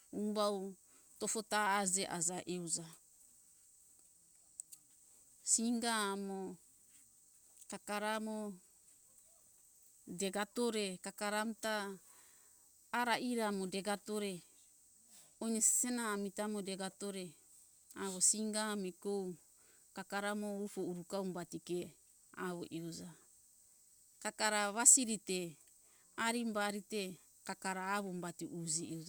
Umbau tofota aje aja euja singa amo kakara mo degatore kakara amta ara ira mo degatore one sisena amita mo degatore awo singa ami kou kakara mo ufu uruka umbatike awo ihuza kakara wasiri te arimbari te kakara awo umbati uji iuja